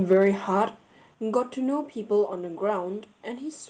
very hard got to know people on the ground and he